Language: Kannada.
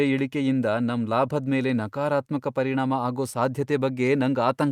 ಇಳಿಕೆಯಿಂದ ನಮ್ ಲಾಭದ್ಮೇಲೆ ನಕಾರಾತ್ಮಕ ಪರಿಣಾಮ ಆಗೋ ಸಾಧ್ಯತೆ ಬಗ್ಗೆ ನಂಗ್ ಆತಂಕ